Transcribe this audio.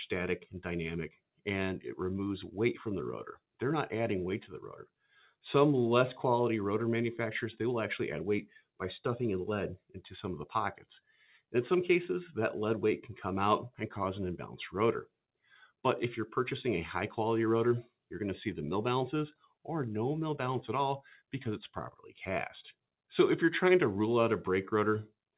static and dynamic, and it removes weight from the rotor. They're not adding weight to the rotor. Some less quality rotor manufacturers, they will actually add weight by stuffing in lead into some of the pockets. And in some cases, that lead weight can come out and cause an imbalanced rotor. But if you're purchasing a high quality rotor, you're going to see the mill balances or no mill balance at all because it's properly cast. So if you're trying to rule out a brake rotor,